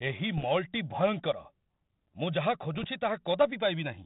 ଏହି ମଲ୍‌ଟି ଭୟଙ୍କର। ମୁଁ ଯାହା ଖୋଜୁଛି ତାହା କଦାପି ପାଇବି ନାହିଁ।